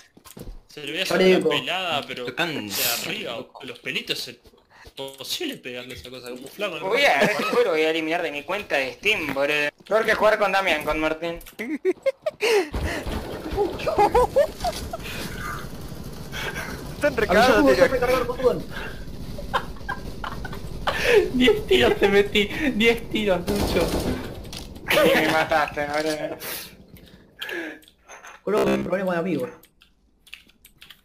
Se le voy a hacer una pelada, pero este de arriba, los pelitos es posible pegarle esa cosa como flaco. Voy a eliminar de mi cuenta de Steam, boludo. Peor que jugar con Damian, con Martín. Están recargados, 10 tiros te metí, 10 tiros, Lucho. Me mataste, ahora. Coloco, hay un problema de amigo.